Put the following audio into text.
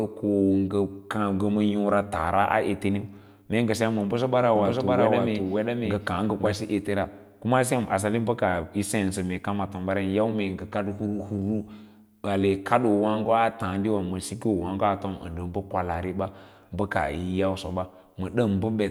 ko nga ma yora taara a eteniu mee nga sem bəsəbara weda mee nga kaa nga kwasi etea kuma sem ba kaah yisensa kama tomba ra yin yau mee nga kad huru huru ale kaddowaago magsuuka waago a taa diwa ya tom ba nfa kwalaari ba ba kwah yini yaushe? Ba na nban